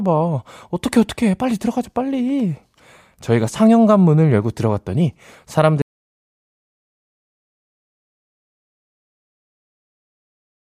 어떻게, 어떻게, 빨리 들어가자, 빨리. 저희가 상영관 문을 열고 들어갔더니 사람들이